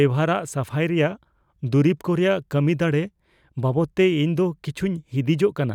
ᱵᱮᱵᱚᱦᱟᱨᱟᱜ ᱥᱟᱯᱷᱟᱭ ᱨᱮᱭᱟᱜ ᱫᱩᱨᱤᱵ ᱠᱚ ᱨᱮᱭᱟᱜ ᱠᱟᱹᱢᱤᱫᱟᱲᱮ ᱵᱟᱵᱚᱫᱛᱮ ᱤᱧ ᱫᱚ ᱠᱤᱪᱷᱩᱧ ᱦᱤᱸᱫᱤᱡᱚᱜ ᱠᱟᱱᱟ